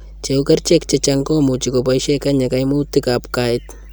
Che u, kerichek chechang' ko much keboishe kenya kaimutikab gait.